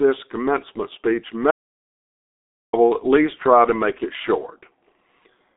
this commencement speech will at least try to make it short.